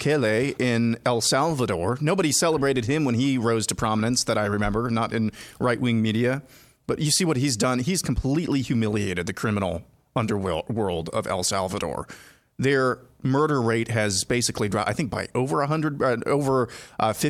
Bukele in El Salvador. Nobody celebrated him when he rose to prominence that I remember, not in right wing media. But you see what he's done? He's completely humiliated the criminal underworld of El Salvador. Their murder rate has basically dropped, I think, by over 100, uh, over uh,